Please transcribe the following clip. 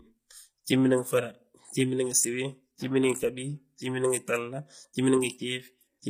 gjimin ngi ffoda, gjimin ngi gsibi, gjimin ngi ghabi, gjimin ngi gtahla, gjimin ngi gjiif,